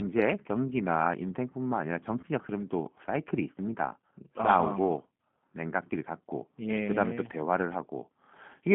경제 경기나 인생뿐만 아니라 정치적 흐름도 사이클이 있습니다. 아. 싸우고 아. 냉각기를 갖고 예. 그다음에 또 대화를 하고 이게